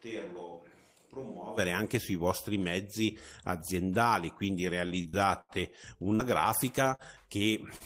poterlo promuovere anche sui vostri mezzi aziendali, quindi realizzate una grafica che